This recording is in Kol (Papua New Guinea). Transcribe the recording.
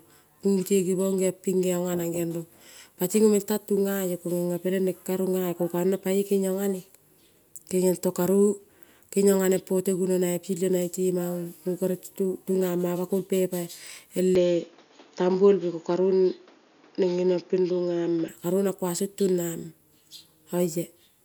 ping mute gibong geiong nga nang rong pati ngo tang tungaio ko ngengo peleng neng ka neng nga io ko kangiengrong pangoi kengiong nga neng tong karu kengiong nga neng po te gunoni piel io naitema ongo. Kongo kere tungama, pakol pepa ele tembu ol mbe ko karu neng geniong ping rungama, kemang kuang song tungama oia